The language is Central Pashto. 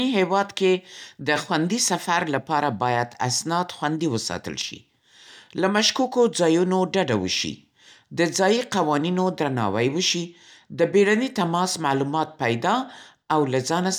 هېواد کې د خوندي سفر لپاره باید اسناد خوندي وساتل شي، له مشکوکو ځایونو ډډه وشي، د ځايي قوانینو درناوی وشي، د بیړني تماس معلومات پیدا او له ځانه